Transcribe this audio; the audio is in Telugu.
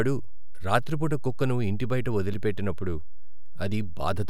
రాత్రిపూట కుక్కను ఇంటి బయట వదిలిపెట్టినప్పుడు అది బాధతో